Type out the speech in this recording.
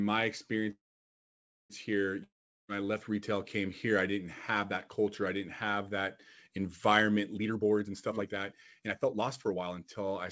my experience here, you left retail, came here, I didn't have that culture. I didn't have that environment, leaderboards, and stuff mm. like that. And I felt lost for a while until I